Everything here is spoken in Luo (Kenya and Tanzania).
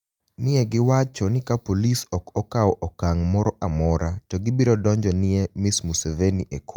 ni e giwacho nii ka polis ok okawo okanig ' moro amora, to gibiro donijo ni e Ms. Msevenii e